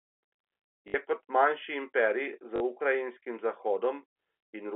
Je kot manjši imperij z ukrajinskim zahodom in